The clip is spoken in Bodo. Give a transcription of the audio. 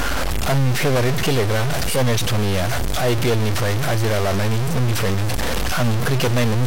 आंनि फेबारिट गेलेग्रा एम.एस. धनीया आइ.पि.एल.निफ्राय आजिरा लानायनि उननिफ्रायनो आं क्रिकेट नायनो